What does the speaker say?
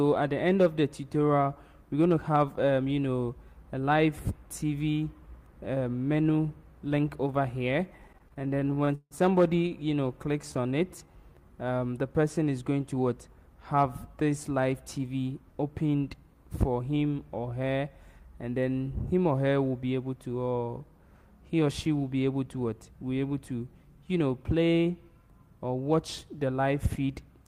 So at the end of the tutorial, we're gonna have um, you know a live TV uh, um, menu link over here, and then when somebody you know clicks on it, um, the person is going to what have this live TV opened for him or her, and then him or her will be able to, or he or she will be able to what? Will be able to, you know, play or watch the live feed.